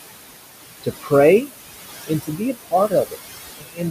to pray and to be a part of it. And